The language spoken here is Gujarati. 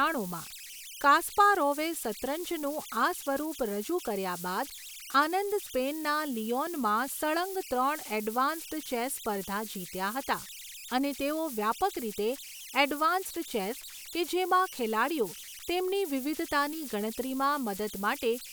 અઠ્ઠાણુમાં કાસ્પારોવે શતરંજનું આ સ્વરૂપ રજૂ કર્યા બાદ, આનંદ સ્પેનના લિઓનમાં સળંગ ત્રણ એડવાન્સ્ડ ચેસ સ્પર્ધા જીત્યા હતા અને તેઓ વ્યાપક રીતે એડવાન્સ્ડ ચેસ કે જેમા ખેલાડીઓ તેમની વિવિધતાની ગણતરીમાં મદદ માટે